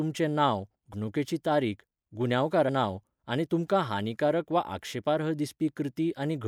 तुमचें नांव, घडणुकेची तारीख, गुन्यांवकाराचें नांव, आनी तुमकां हानीकारक वा आक्षेपार्ह दिसपी कृती आनी